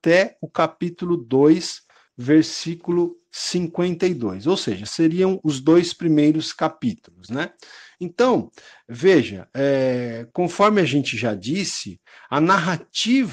até o capítulo 2, versículo 52. Ou seja, seriam os dois primeiros capítulos, né? Então, veja, é, conforme a gente já disse, a narrativa